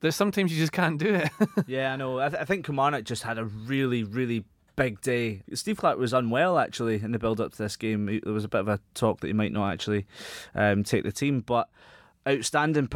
There's sometimes you just can't do it. yeah, I know. I, th- I think Kilmarnock just had a really, really big day. Steve Clarke was unwell actually in the build up to this game. There was a bit of a talk that he might not actually um, take the team, but outstanding